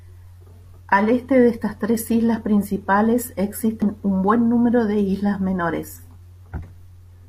Al este de estas tres islas principales existen un buen número de islas menores.